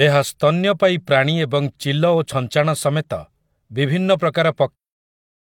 ଏହା ସ୍ତନ୍ୟପାୟୀ ପ୍ରାଣୀ ଏବଂ ଚିଲ ଓ ଛଞ୍ଚାଣ ସମେତ ବିଭିନ୍ନ ପ୍ରକାର ପକ୍ଷୀଙ୍କ ବାସସ୍ଥାନ